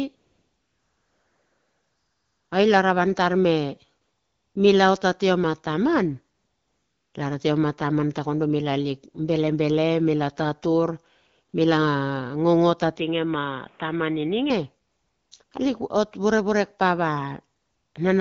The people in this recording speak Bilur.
Ai lar a vantar me mila ot atia ma taman, ilar atia ma taman tayodo mila lik belebele, mila tatur mila nonot a a- atinge ma taman ininge a ot lik vurevurek pa va